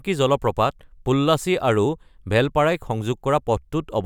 জলপ্ৰপাত পোল্লাচী আৰু ভেলপাৰাইক সংযোগ কৰা পথটোত